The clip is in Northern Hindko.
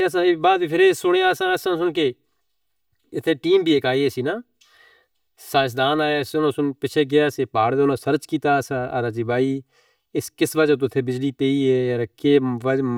ہم نے بات بھی سنیا تھا، سن سن کے۔ یہاں ٹیم بھی ایک آئی ہے تھی نا۔ سائنسدان آئے سنوں سن پیچھے گیا تھے۔ پہاڑوں نے سرچ کیتا تھا راج بائی۔ اس وجہ تو تھے بجلی پئی ہے۔ کیا